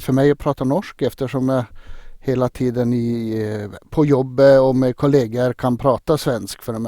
meg å prate norsk ettersom jeg hele tiden i ve på jobben og med kolleger kan prate svensk for det